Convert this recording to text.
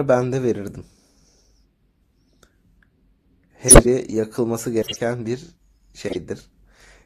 ben de verirdim. Harry yakılması gereken bir şeydir.